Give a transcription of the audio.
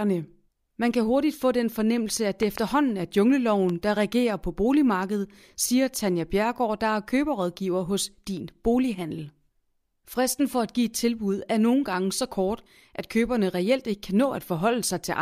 reglerne. Man kan hurtigt få den fornemmelse, at det efterhånden er jungleloven, der regerer på boligmarkedet, siger Tanja Bjergård, der er køberrådgiver hos Din Bolighandel. Fristen for at give et tilbud er nogle gange så kort, at køberne reelt ikke kan nå at forholde sig til